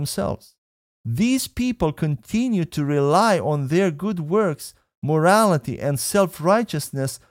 themselves. These people continue to rely on their good works, morality, and self righteousness